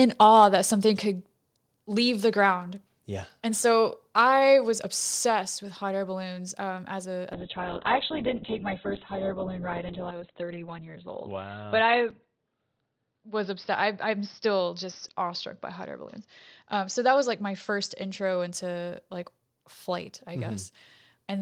in awe that something could leave the ground. Yeah. And so I was obsessed with hot air balloons um, as a as a child. I actually didn't take my first hot air balloon ride until I was 31 years old. Wow. But I was obsessed. I, am still just awestruck by hot air balloons. Um, so that was like my first intro into like flight, I mm-hmm. guess. And